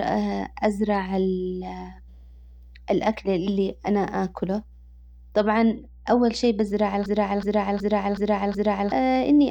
ازرع الاكلة اللي انا اكله طبعا اول شي بزرع اني